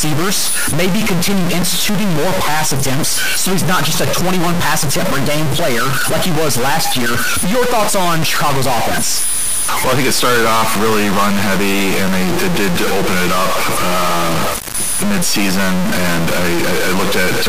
receivers, maybe continue instituting more pass attempts so he's not just a 21 pass attempt per game player like he was last year. But your thoughts on Chicago's offense? Well, I think it started off really run heavy, and they, they did open it up uh, mid season. And I, I, I, looked at,